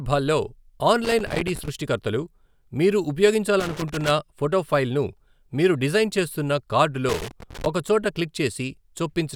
సందర్భాల్లో, online ID సృష్టికర్తలు మీరు ఉపయోగించాలనుకుంటున్న ఫోటో ఫైల్ను మీరు డిజైన్ చేస్తున్న కార్డు లో ఒక చోట క్లిక్ చేసి